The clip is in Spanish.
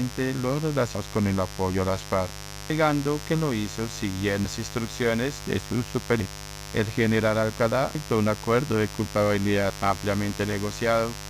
los relacionados con el apoyo a las FARC alegando que lo hizo siguiendo las instrucciones de sus superiores. El general Alcalá aceptó un acuerdo de culpabilidad ampliamente negociado